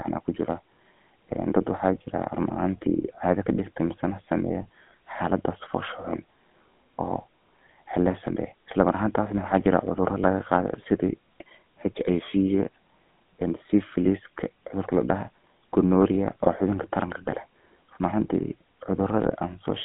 jiraan cudura laga qaado sida aids waxaa shaki kujirin in laga